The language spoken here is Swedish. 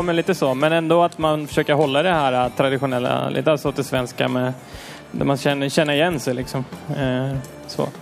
men lite så. Men ändå att man försöker hålla det här äh, traditionella, lite så alltså till svenska med där man känner, känner igen sig liksom. Eh, så.